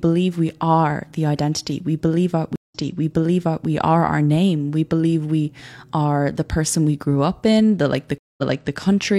believe we are the identity. We believe we are our name. We believe we are the person we grew up in, the like the country.